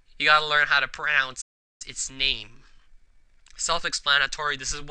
you got to learn how to pronounce its name. Self-explanatory. This is one